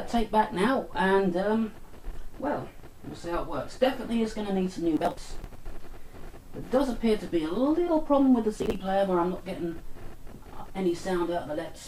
tape back now, and, um, well, we'll see how it works. Definitely is going to need some new belts. It does appear to be a little problem with the CD player where I'm not getting any sound out of the left